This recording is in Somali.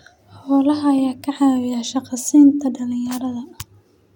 Xoolaha ayaa ka caawiya shaqo siinta dhalinyarada.